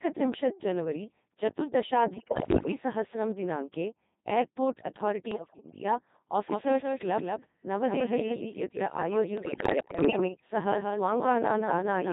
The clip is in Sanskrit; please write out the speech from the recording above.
एकत्रिंशत् जनवरी चतुर्दशाधिक द्विसहस्रं दिनाङ्के airport authority of India, officers club, नवदेहली इत्यत्र आयोजिते कार्यक्रमे सः स्वाङ्गानां दानाय